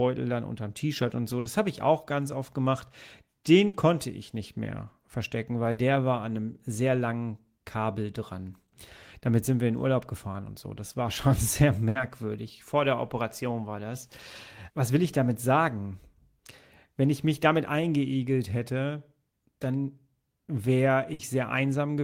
Beutel dann unterm T-Shirt und so. Das habe ich auch ganz oft gemacht. Den konnte ich nicht mehr verstecken, weil der war an einem sehr langen Kabel dran. Damit sind wir in Urlaub gefahren und so. Das war schon sehr merkwürdig. Vor der Operation war das. Was will ich damit sagen? wenn ich mich damit eingeigelt hätte, dann wäre ich sehr einsam